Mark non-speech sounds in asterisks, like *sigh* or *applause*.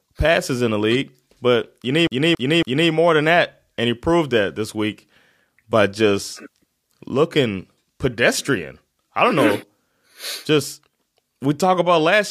passes in the league but you need more than that and he proved that this week by just looking pedestrian. I don't know. *laughs* just we talk about last